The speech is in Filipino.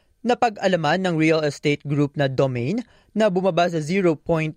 Napag-alaman ng real estate group na domain na bumaba sa 0.8%